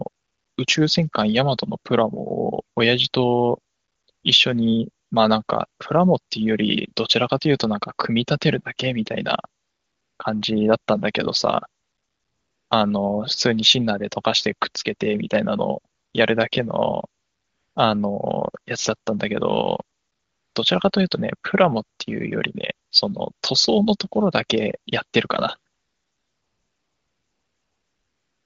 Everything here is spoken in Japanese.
宇宙戦艦ヤマトのプラモを、親父と一緒に、まあなんか、プラモっていうより、どちらかというとなんか、組み立てるだけみたいな感じだったんだけどさ、あの、普通にシンナーで溶かしてくっつけてみたいなのをやるだけの、あの、やつだったんだけど、どちらかというとね、プラモっていうよりね、その塗装のところだけやってるかな。